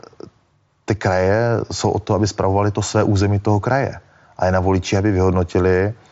ty kraje jsou o to, aby spravovali to své území toho kraje. A je na voliči, aby vyhodnotili,